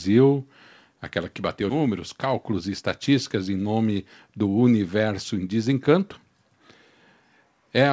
Brasil. Aquela que bateu números, cálculos e estatísticas em nome do universo em desencanto.